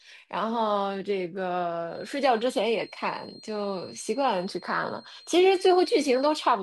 然后这个睡觉之前也看，就习惯去看了。其实最后剧情都差不